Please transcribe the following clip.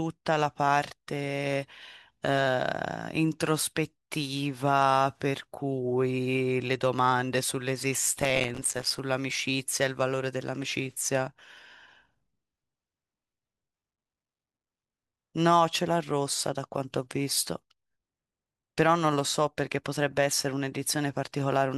tutta la parte eh, introspettiva, per cui le domande sull'esistenza, e sull'amicizia, il valore dell'amicizia. No, ce l'ha rossa da quanto ho visto, però non lo so perché potrebbe essere un'edizione particolare, una